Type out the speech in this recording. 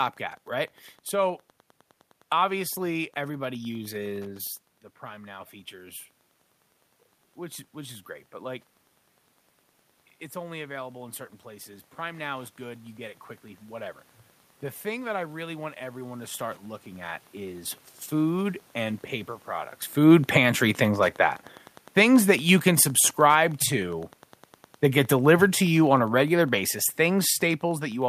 stopgap right so obviously everybody uses the prime now features which which is great but like it's only available in certain places prime now is good you get it quickly whatever the thing that I really want everyone to start looking at is food and paper products, food pantry, things like that things that you can subscribe to that get delivered to you on a regular basis, things staples that you always